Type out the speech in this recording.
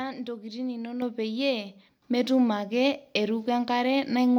ntokitin inonopeyie metum ake eruko enkare naingua